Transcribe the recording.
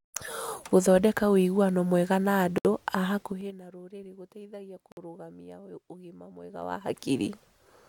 Gũthondeka ũiguano mwega na andũ a hakuhĩ na rũrĩrĩ gũteithagia kũrũgamia ũgima mwega wa hakiri.